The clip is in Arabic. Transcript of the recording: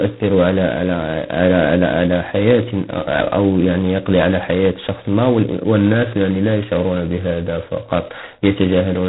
يؤثر على على على على على حياة أو يعني يقضي على حياة شخص ما وال- والناس يعني لا يشعرون بهذا فقط يتجاهلون